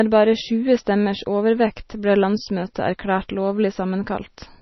Med bare 20 stemmers overvekt ble landsmøtet erklært lovlig sammenkalt.